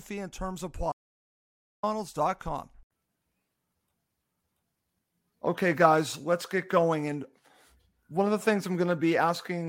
fee and terms apply mcdonald's.com okay guys let's get going and one of the things i'm going to be asking